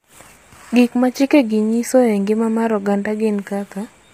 Gik ma chikegi nyiso e ngima mar oganda gin kaka .